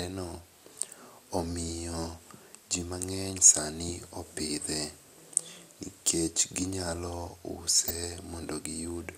no omiyo ji mangeny sani opidhe nikech gi nyalo use mondo gi yud